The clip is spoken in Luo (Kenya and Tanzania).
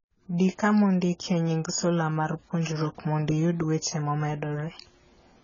Di kama ondikie nying sula mar puonjruok mondo iyud weche momedore.